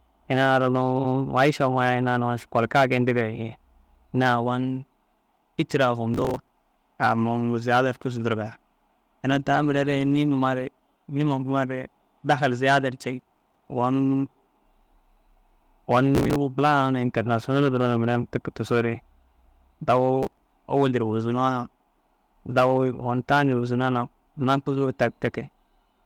ina ara nuu maiša huma šokolka geyindiga ye ina ogon itir a hunduu a nuu ziyaadar cussu ndirga ina ta mire re niĩma re niĩma huma re dahil ziyaadar ceŋg. Ogon ogon mišil pola internašinal duro te ke tigisoore dagoo ôwel dir buzunoo na dago ogu tanir buzunoo na nakuzoo terik te ke.